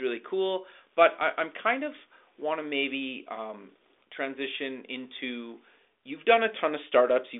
really cool but I, am kind of want to maybe um, transition into you've done a ton of startups,